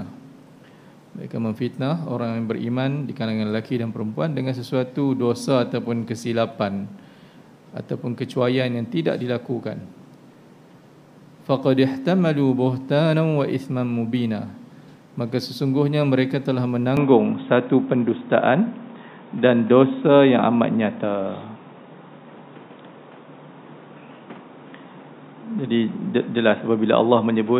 mereka memfitnah orang yang beriman di kalangan lelaki dan perempuan dengan sesuatu dosa ataupun kesilapan ataupun kecuaian yang tidak dilakukan faqad ihtamalu buhtanan wa ithman mubina maka sesungguhnya mereka telah menanggung satu pendustaan dan dosa yang amat nyata jadi jelas apabila Allah menyebut